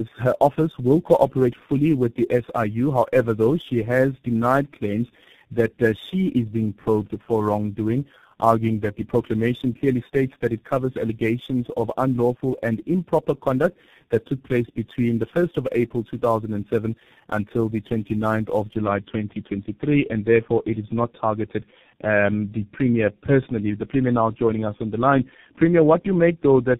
her office will cooperate fully with the SIU. However, though, she has denied claims that uh, she is being probed for wrongdoing, arguing that the proclamation clearly states that it covers allegations allegations of unlawful and improper conduct that took place between the 1st of April 2007 until the 29th of July 2023, and therefore it is not targeted um, the Premier personally. The Premier now joining us on the line. Premier, what do you make though that